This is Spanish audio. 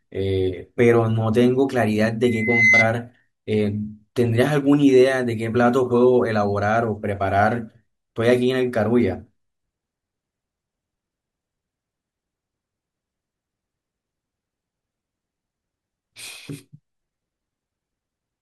eh, pero no tengo claridad de qué comprar. Eh, ¿tendrías alguna idea de qué plato puedo elaborar o preparar? Estoy aquí en el Carulla.